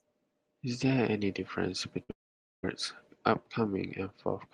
Is there any difference between words Upcoming and forthcoming?